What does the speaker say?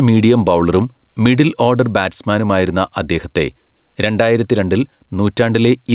medium ബൗളറും, middle order ബാറ്റ്സ്മാനുമായിരുന്ന അദ്ദേഹത്തെ, രണ്ടായിരത്തി രണ്ടിൽ നൂറ്റാണ്ടിലെ